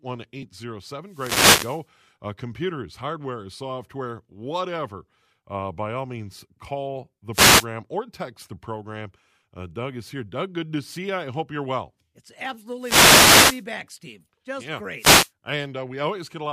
81807. Great way to go. Uh, computers, hardware, software, whatever. Uh, by all means, call the program or text the program. Uh, Doug is here. Doug, good to see you. I hope you're well. It's absolutely wonderful to be back, Steve. Just yeah. great. And uh, we always get a